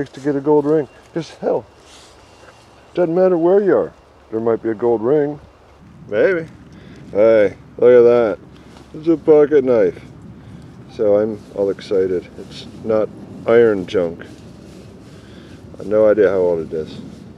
takes to get a gold ring. Because hell, doesn't matter where you are. There might be a gold ring. Maybe. Hey, look at that. It's a pocket knife. So I'm all excited. It's not iron junk. I no idea how old it is.